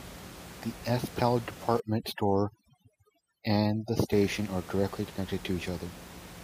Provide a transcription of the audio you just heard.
The S-Pal department store and the Station are directly connected to each other.